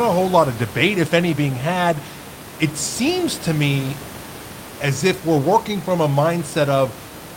a whole lot of debate, if any, being had. It seems to me as if we're working from a mindset of